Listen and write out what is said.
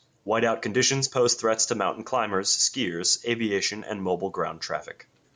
Whiteout conditions pose threats to mountain climbers, skiers, aviation, and mobile ground traffic.